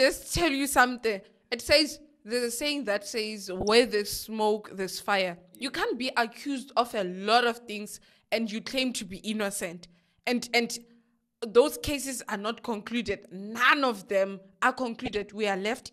just tell you something. It says there's a saying that says where there's smoke, there's fire. You can't be accused of a lot of things and you claim to be innocent. And and those cases are not concluded. None of them are concluded. We are left